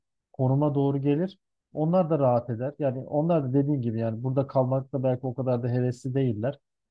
konuma doğru gelir. Onlar da rahat eder. Yani onlar da dediğim gibi yani burada kalmakta belki o kadar da hevesli değiller.